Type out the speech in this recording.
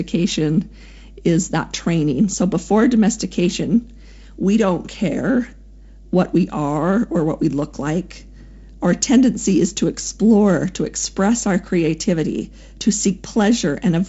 domestication is that training. So before domestication, we don't care what we are or what we look like. Our tendency is to explore, to express our creativity, to seek pleasure and